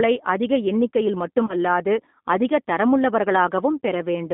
அதிக எண்ணிக்கையில் மட்டுமல்லாது அதிகத் தரமுள்ளவர்களாகவும் பெற வேண்டும்.